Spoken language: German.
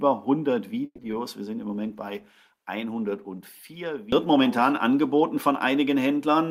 über 100 Videos. Wir sind im Moment bei 104 wird momentan angeboten von einigen Händlern,